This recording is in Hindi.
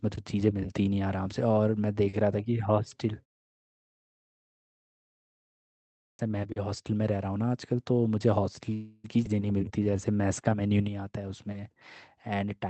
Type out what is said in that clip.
तो चीज़ें मिलती ही नहीं आराम से और मैं देख रहा था कि हॉस्टल जैसे मैं भी हॉस्टल में रह रहा हूँ ना आजकल तो मुझे हॉस्टल की चीज़ें नहीं मिलती जैसे मेस का मेन्यू नहीं आता है उसमें एंड